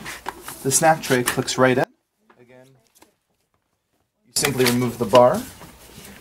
the snack tray clicks right in. simply remove the bar.